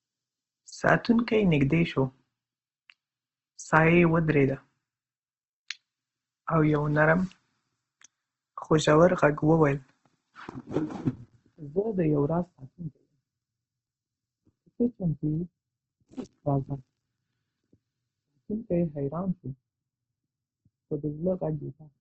ساتونکی نېږدې شو. سایه ودرېده، او یوه نرم، خو ژور غږ وویل: “زه د یو راز ساتونکی یم. که ته چمتو یې، راځه.” ساتونکی حیران شو — خو د زړه غږ یې تعقیب